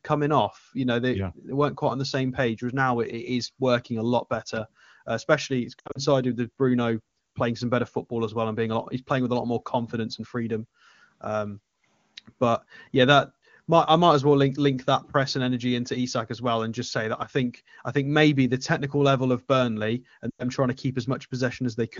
coming off. You know, they, yeah. they weren't quite on the same page. Whereas now it, it is working a lot better, uh, especially it's coincided with Bruno playing some better football as well and being a lot. He's playing with a lot more confidence and freedom. Um, but yeah, that might, I might as well link link that press and energy into Isak as well, and just say that I think I think maybe the technical level of Burnley and trying to keep as much possession as they